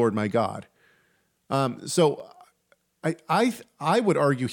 Lord my God. Um, so I, I, I would argue